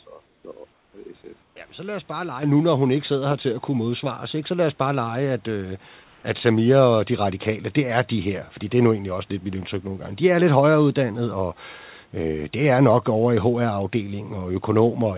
så, så Øh, SF. Ja, men så lad os bare lege nu, når hun ikke sidder her til at kunne modsvare os, ikke? så lad os bare lege, at, øh, at Samir og de radikale, det er de her, fordi det er nu egentlig også lidt mit indtryk nogle gange. De er lidt højere uddannet, og øh, det er nok over i HR-afdelingen og økonomer og